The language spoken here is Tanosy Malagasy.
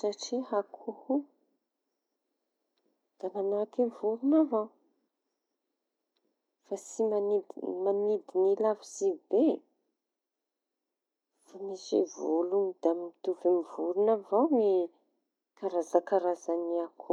satria akoho da mañahaky voron- avao fa tsy manidy mañidiny lavitsy be. Fa misy volo da mitovy amy voro iñy avao karaza karaza akoho.